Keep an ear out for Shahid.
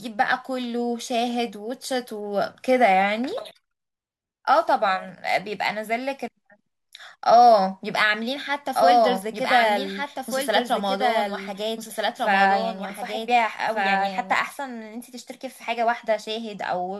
بقى كله شاهد واتشت وكده يعني اه طبعا بيبقى نازل لك اه بيبقى عاملين حتى فولدرز كده مسلسلات رمضان وحاجات فيعني انصحك بيها قوي يعني حتى احسن من ان انت تشتركي في حاجة واحدة شاهد او